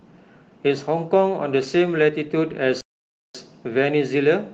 is Hong Kong on the same latitude as Venezuela